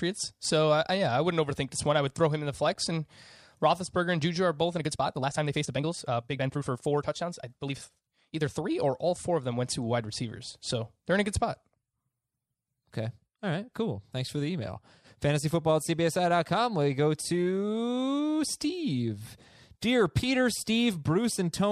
Patriots. So, uh, yeah, I wouldn't overthink this one. I would throw him in the flex and Roethlisberger and Juju are both in a good spot. The last time they faced the Bengals, uh, Big Ben threw for four touchdowns. I believe either three or all four of them went to wide receivers. So they're in a good spot. Okay. All right. Cool. Thanks for the email. Fantasy football at CBSI.com. We go to Steve. Dear Peter, Steve, Bruce, and